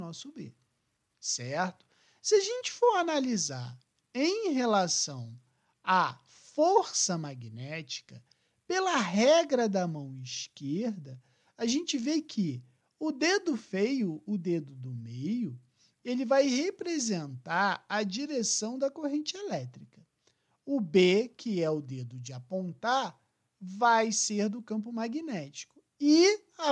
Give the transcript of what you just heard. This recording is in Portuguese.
nosso B, certo? Se a gente for analisar em relação à força magnética, pela regra da mão esquerda, a gente vê que o dedo feio, o dedo do meio, ele vai representar a direção da corrente elétrica. O B, que é o dedo de apontar, vai ser do campo magnético. E a